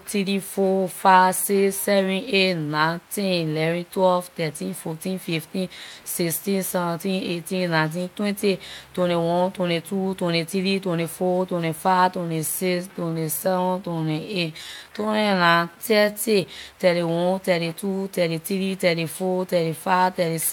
three, four, five, six, seven, eight, nine, ten, eleven, twelve, thirteen, fourteen, fifteen, sixteen, seventeen, eighteen, nineteen, twenty, twenty-one, twenty-two, twenty-three, twenty-four, twenty-five, twenty-six, twenty-seven, twenty-eight, twenty-nine, thirty, thirty-one, thirty-two, thirty-three, thirty-four, thirty-five, thirty-six,